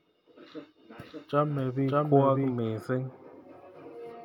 Chamei pik kwak missing'